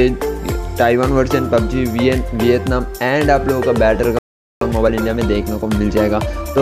Taiwan version PUBG Vietnam and आप लोगों का बैटर का मोबाइल इंडिया में देखने को मिल जाएगा तो